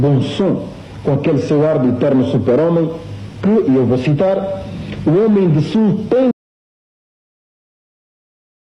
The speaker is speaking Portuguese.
bom som, com aquele seu ar de eterno super-homem, que, e eu vou citar, o homem de Sul tem dominar